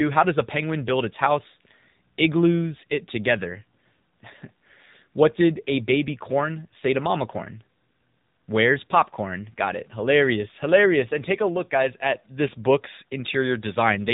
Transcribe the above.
How does a penguin build its house? Igloos it together. what did a baby corn say to mama corn? Where's popcorn? Got it. Hilarious, hilarious. And take a look, guys, at this book's interior design. They